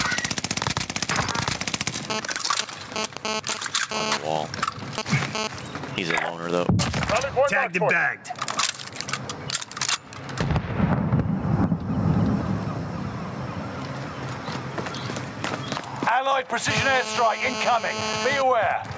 By the wall. He's a loner though. Tagged and bagged. Allied precision airstrike incoming. Be aware.